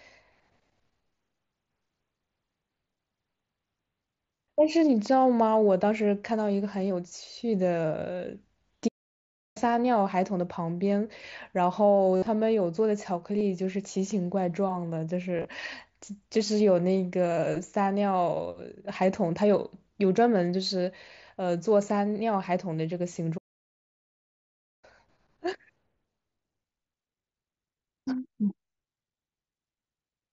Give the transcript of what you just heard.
但是你知道吗？我当时看到一个很有趣的地撒尿孩童的旁边，然后他们有做的巧克力就是奇形怪状的，就是就就是有那个撒尿孩童，它有有专门就是呃做撒尿孩童的这个形状